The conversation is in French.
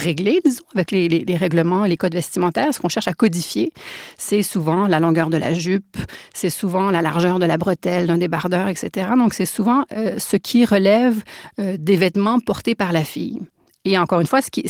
régler, disons, avec les, les, règlements et les codes vestimentaires. Ce qu'on cherche à codifier, c'est souvent la longueur de la jupe, c'est souvent la largeur de la bretelle, d'un débardeur, etc. Donc, c'est souvent euh, ce qui relève euh, des vêtements portés par la fille. Et encore une fois, ce